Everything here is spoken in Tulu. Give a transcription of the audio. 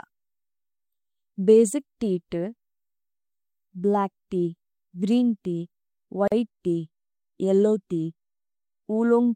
ബസിച് തിഏതു, black tea, green tea, white tea, yellow tea. Oolong